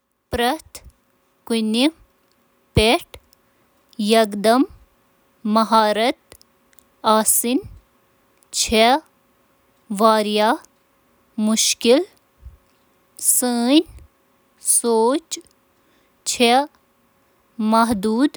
نہ، مُکمل یقین سۭتۍ چُھ نہٕ